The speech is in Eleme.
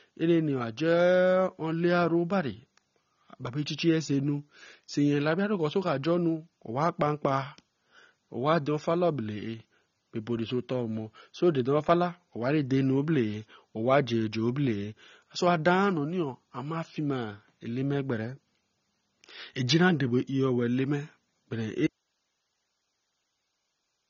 arani aje olaoru obari babare chi chi ye sai nu alaebiye koh so bra ju nu. onwa akpanpa owa ado fala brea daenu obelea wa jeje oblea. so wa dan nonee oo. wa fimi gbere ajinra dore eyeh owa eleme bere